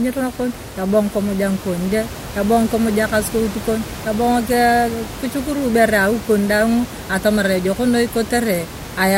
ebong kimuj ekasukout kon. ebong kishukuru ibere awoi kon daang atamar ejok noi kotere